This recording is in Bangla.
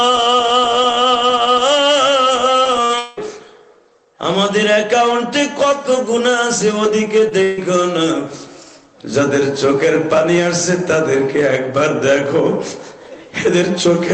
আমাদের অ্যাকাউন্টে কত গুণা আছে ওদিকে দেখো না যাদের চোখের পানি আসছে তাদেরকে একবার দেখো এদের চোখের